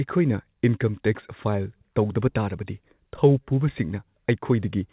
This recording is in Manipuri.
ꯑꯩꯈꯣꯏꯅ ꯏꯟꯀꯝ ꯇꯦꯛꯁ ꯐꯥꯏꯜ ꯇꯧꯗꯕ ꯇꯥꯔꯕꯗꯤ, ꯊꯧꯄꯨꯕꯁꯤꯡꯅ ꯑꯩꯈꯣꯏꯗꯒꯤ